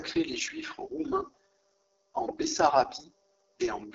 les Juifs roumains en Bessarabie et en